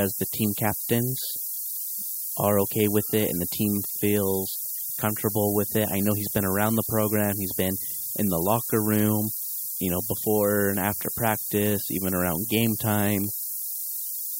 the team captains are okay with it and the team feels comfortable with it. I know he's been around the program, he's been in the locker room, you know, before and after practice, even around game time.